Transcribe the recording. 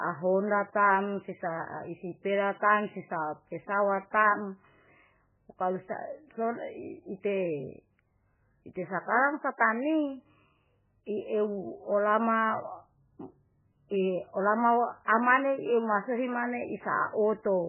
honda tam, si saa isipeda tam, sisaa pesawat tam. Kalu sa so ite sakarang sa tamni i euw olama i olama wa amane euw mahsohimane isaa oto.